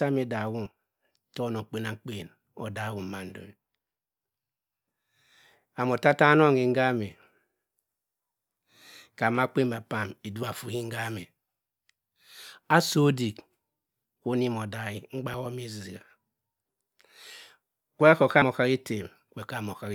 kimi dima ehan ka ayo ediko kwam enzinehan ka vorca kwam that kan ke keny ndonong ka ibimokpaaby oh kan maan eroungha ma inangha dua nd ka-kany nikam ka akpen kwam pkam kewo sy nzahanongh nikem kpenankien aharoha abarobha mbha katem asimodik mmahimche-n nkery modongha mokwa kekomwok kwanong kindoho dokha sa mo warm ayo emah oyah emary nam nkereh bina bining igan yi kpanam korkom edodoyi ma sam ekanme ecy and mando kodey katem cha otem kwa oyodiko kwan mhe and mando ko dey ca voteh kwam so menwo emy remmy ibmokpaabu bi sam khe whor nangh mha ochuwi duma, cambhe etem homum san zinny chean kary acthiwi kwam bhe kpanamanam, mad ysa mayibe ibmokpaabu